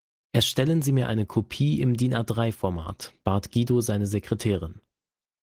Erstellen Sie mir eine Kopie im DIN-A-drei Format, bat Guido seine Sekretärin.